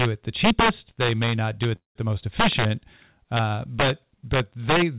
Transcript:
do it the cheapest, they may not do it the most efficient, uh, but but they they want